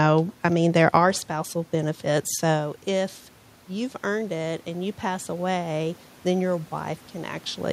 know, I mean, there are spousal benefits. So if you've earned it and you pass away, then your wife can actually